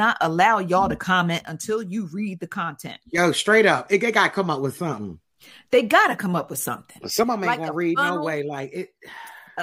not allow y'all to comment until you read the content yo straight up it, it gotta come up with something they gotta come up with something some of them ain't like gonna read funnel, no way like it